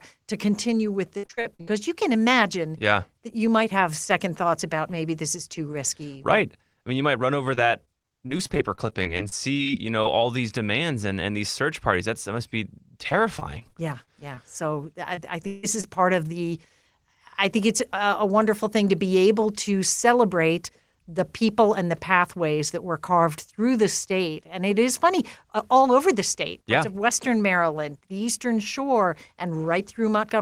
to continue with the trip because you can imagine yeah. that you might have second thoughts about maybe this is too risky. Right. I mean, you might run over that newspaper clipping and see you know all these demands and and these search parties that's that must be terrifying yeah yeah so i, I think this is part of the i think it's a, a wonderful thing to be able to celebrate the people and the pathways that were carved through the state. And it is funny, uh, all over the state, parts yeah. of Western Maryland, the Eastern Shore, and right through Montgomery